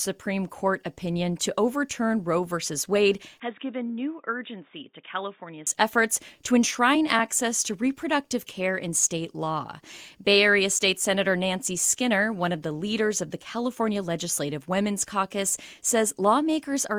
Supreme Court opinion to overturn Roe v. Wade has given new urgency to California's efforts to enshrine access to reproductive care in state law. Bay Area State Senator Nancy Skinner, one of the leaders of the California Legislative Women's Caucus, says lawmakers are